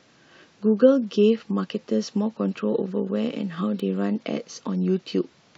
Google gave marketers more control over where and how they run ads on YouTube